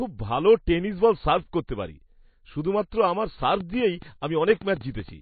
খুব ভালো tennis ball serve করতে পারি। শুধুমাত্র আমার সার্ভ দিয়েই আমি অনেক ম্যাচ জিতেছি।